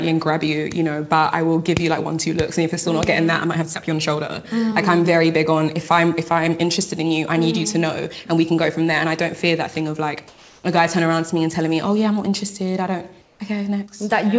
and grab you, you know, but I will give you like one, two looks, and if you're still not getting that, I might have to tap you on the shoulder. Mm. Like I'm mm. very big on if I'm if I'm interested in you, I need mm. you to mm. know, and we can go from there. And I don't fear that thing of like a guy turn around to me and telling me, oh yeah, I'm not interested. I don't okay, next. That